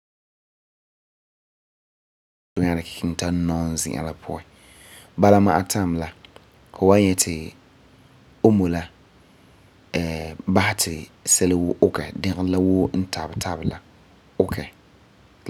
fu nyaa dikɛ kiŋɛ ta num zi'an la puan, bala ma'a time la, fu wan nyɛ ti sɛla woo ukɛ.